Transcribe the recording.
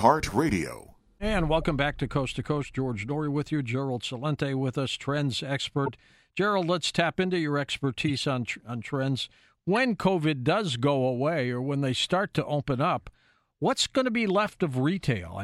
iHeartRadio. And welcome back to Coast to Coast. George Noory with you, Gerald Celente with us, trends expert. Gerald, let's tap into your expertise on, on trends. When COVID does go away or when they start to open up, what's going to be left of retail? I